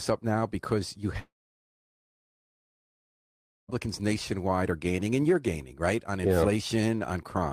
this up now because you have Republicans nationwide are gaining, and you're gaining, right, on inflation, yeah. on crime.